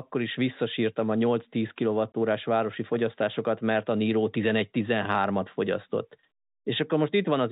akkor is visszasírtam a 8-10 kwh városi fogyasztásokat, mert a Niro 11-13-at fogyasztott. És akkor most itt van az